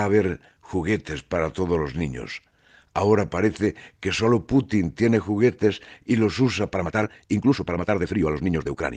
haber juguetes para todos los niños. Ahora parece que solo Putin tiene juguetes y los usa para matar, incluso para matar de frío a los niños de Ucrania.